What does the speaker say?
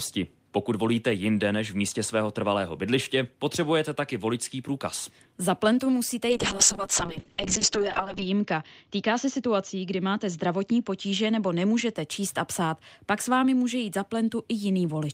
Pokud volíte jinde než v místě svého trvalého bydliště, potřebujete taky voličský průkaz. Za plentu musíte jít hlasovat sami. Existuje ale výjimka. Týká se situací, kdy máte zdravotní potíže nebo nemůžete číst a psát. Pak s vámi může jít za plentu i jiný volič.